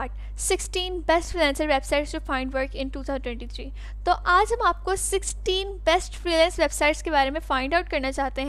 16 best freelancer websites to find work in 2023 तो आज हम आपको 16 बेस्ट फ्रीलांस वेबसाइट्स के बारे में फाइंड आउट करना चाहते